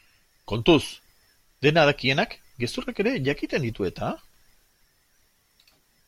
Kontuz, dena dakienak gezurrak ere jakiten ditu eta?